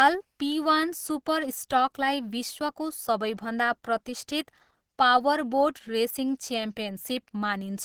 हाल, P one सुपरस्टकलाई विश्वको सबैभन्दा प्रतिष्ठित पावरबोट रेसिङ च्याम्पियनसिप मानिन्छ।